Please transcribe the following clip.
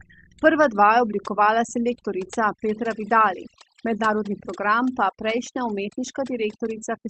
Prva dva je oblikovala selektorica Petra Vidali, mednarodni program pa prejšnja umetniška direktorica